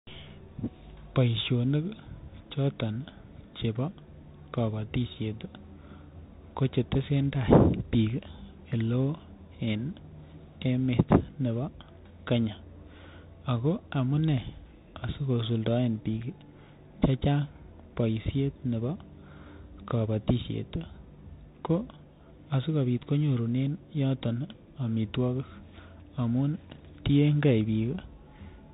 Boishonik choto chebo kobotishet tii kochetesentai bik oleu en emet nebo Kenya ako amunee asikosuldaen bik chechang boishet nebo kobotishet tiii ko asikopit konyorunen yoton omitwokik amun tiyengee bik